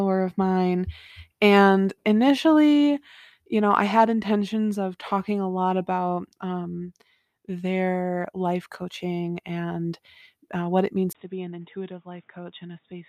of mine. And initially, you know, I had intentions of talking a lot about um, their life coaching and uh, what it means to be an intuitive life coach and a space